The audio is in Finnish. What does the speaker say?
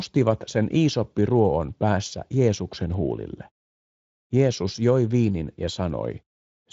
nostivat sen iisoppi ruoon päässä Jeesuksen huulille. Jeesus joi viinin ja sanoi,